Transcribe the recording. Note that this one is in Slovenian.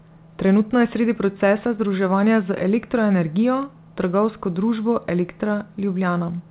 Trenutno je sredi procesa združevanja z Elektro energijo, trgovsko družbo Elektra Ljubljana.